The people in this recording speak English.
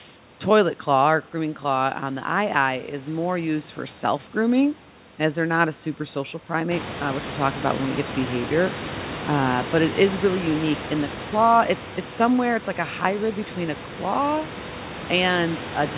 toilet claw or grooming claw on the aye-aye is more used for self grooming as they're not a super social primate, uh, which we'll talk about when we get to behavior. Uh, but it is really unique. In the claw, it's it's somewhere. It's like a hybrid between a claw and uh, just